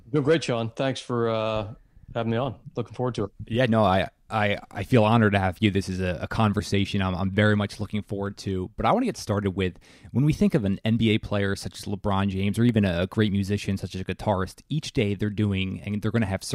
Doing great, Sean. Thanks for uh, having me on. Looking forward to it. Yeah, no, I, I, I feel honored to have you. This is a, a conversation I'm, I'm, very much looking forward to. But I want to get started with when we think of an NBA player such as LeBron James or even a great musician such as a guitarist, each day they're doing and they're going to have